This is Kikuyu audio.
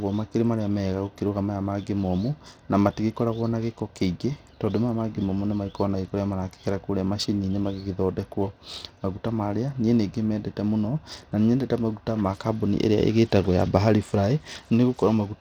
makĩrĩ mega gũkĩra aya mangĩ momũ na matigĩkoragwa na gĩko kĩingĩ tondũ aya mangĩ magĩkoragwa na gĩko marahĩtũkĩra gũkĩria macininĩ magĩthondekwo, maguta marĩa niĩ nĩndĩmendete mũno na nĩnyendete maguta ma kambũni ĩrĩa ĩgĩtagwo ya bahari fry nĩgũkorwo maguta